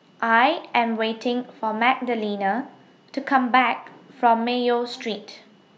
I Am waiting For Magdalena to Come Back from Mayo Street